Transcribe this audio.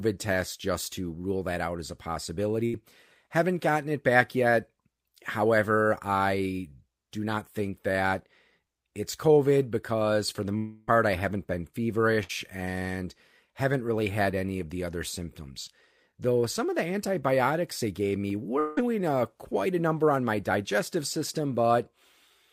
test just to rule that out as a possibility. Haven't gotten it back yet. However, I do not think that it's COVID because, for the part, I haven't been feverish and haven't really had any of the other symptoms. Though some of the antibiotics they gave me were doing a, uh, quite a number on my digestive system, but